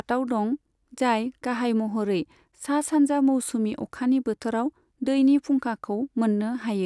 घाटआव दं, जाय गाहाय महरै सा सानजा मौसुमि अखानि बोथोराव दैनि फुंखाखौ मोन्नो हायो।